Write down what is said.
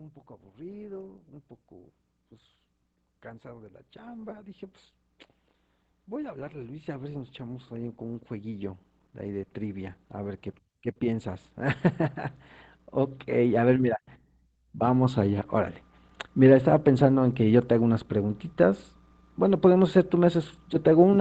un poco aburrido, un poco, pues, cansado de la chamba. Dije, pues, Voy a hablarle, Luis, y a ver si nos echamos ahí con un jueguillo de ahí de trivia. A ver qué, qué piensas. Ok, a ver, mira, vamos allá, órale. Mira, estaba pensando en que yo te hago unas preguntitas. Bueno, podemos hacer, tú me haces, yo te hago una,